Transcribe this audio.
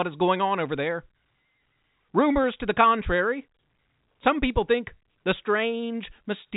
is going on over there. Rumors to the contrary. Some people think the strange,